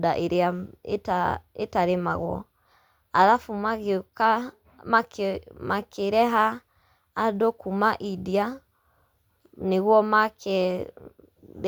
ĩrĩa itarĩmagwo, arabu magĩũka makĩreha andũ kuuma India, nĩguo make